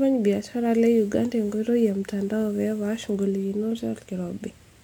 ilopeny biashara le Uganda enkoitoi e mtandao pee epaash ngolikinot olkirobi